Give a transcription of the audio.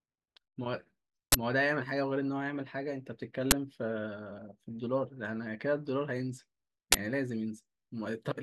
ما هو ما هو ده يعمل حاجه غير ان هو يعمل حاجه انت بتتكلم في في الدولار لان كده الدولار هينزل يعني لازم ينزل